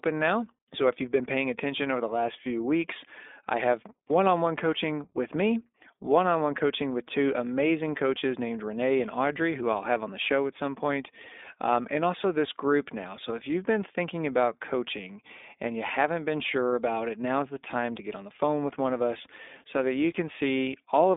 open now. So if you've been paying attention over the last few weeks, I have one on one coaching with me, one on one coaching with two amazing coaches named Renee and Audrey, who I'll have on the show at some point, um, and also this group now. So if you've been thinking about coaching and you haven't been sure about it, now's the time to get on the phone with one of us so that you can see all of